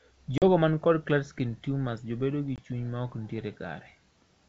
Jogo manikod Klatskin tumors jobedo gi chuny maok nitiere kare.